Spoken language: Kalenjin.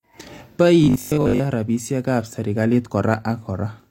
Bayiisye koya rabisiekaab serikaliit kora ak kora